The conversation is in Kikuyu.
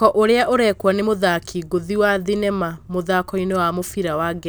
ũrĩa ũrekwo ni mũthaki ngũthi wa Thinema mũthakoinĩ wa mũbira wa